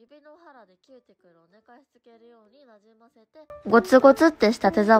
指の腹でキューティクルを寝かしつけるようになじませて、ゴツゴツってした手触